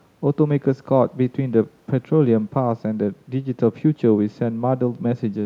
automakers caught between the petroleum past and the digital future will send muddled messages